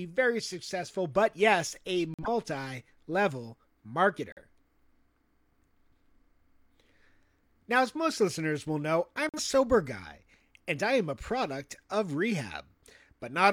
very successful, but yes, a multi level marketer. Now, as most listeners will know, I'm sober guy, and I am a product of rehab. But not